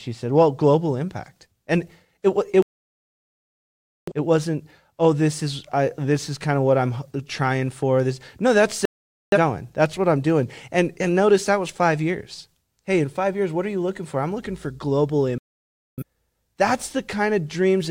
she said, well, global impact. And it, w- it It wasn't, oh, this is, I, this is kind of what I'm trying for. This No, that's, going. That's what I'm doing. And, and notice that was five years. Hey, in five years, what are you looking for? I'm looking for global That's the kind of dreams